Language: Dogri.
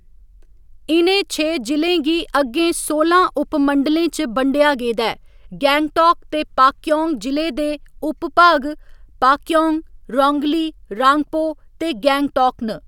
इ'नें छे जि'लें गी अग्गें सोलां उपमंडलें च बंडेआ गेदा ऐ, गैंगटौक ते पाक्यौंग जि'लें दे उप भाग पाक्यौंग, रौंगली, रांगपो ते गैंगटौक न।